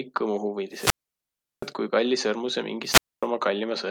kõik kõmuhuvilised, kui kalli sõrmuse mingi oma kallima sõrme